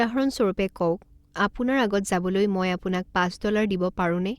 উদাহৰণস্বৰূপে, কওক, আপোনাৰ আগত যাবলৈ মই আপোনাক পাঁচ ডলাৰ দিব পাৰোঁনে?